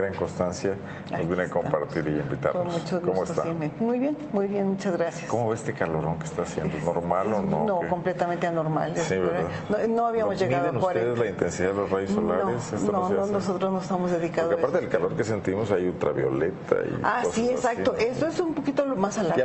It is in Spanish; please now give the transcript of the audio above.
gran constancia, nos viene a compartir y a invitarnos. ¿Cómo está? Muy bien, muy bien, muchas gracias. ¿Cómo ve este calorón que está haciendo? ¿Es normal o no? No, completamente anormal. Sí, ¿verdad? No, habíamos llegado a 40. ustedes la intensidad de los rayos solares? No, no, nosotros no estamos dedicados Porque aparte del calor que sentimos hay ultravioleta y Ah, sí, exacto. Eso es un poquito más alarmante.